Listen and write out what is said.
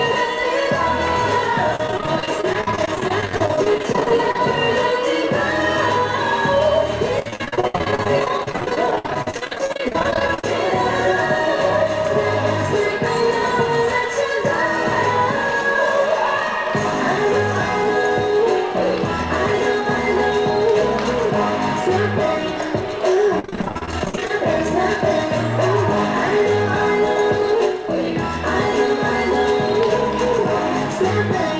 Stand it!